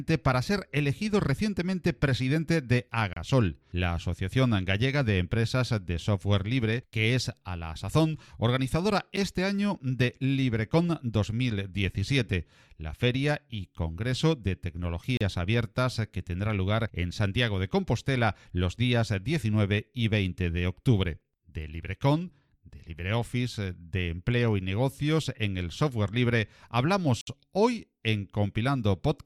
para ser elegido recientemente presidente de Agasol, la Asociación Gallega de Empresas de Software Libre, que es a la sazón organizadora este año de LibreCon 2017, la feria y congreso de tecnologías abiertas que tendrá lugar en Santiago de Compostela los días 19 y 20 de octubre. De LibreCon de LibreOffice, eh, de empleo y negocios en el software libre, hablamos hoy en Compilando Podcast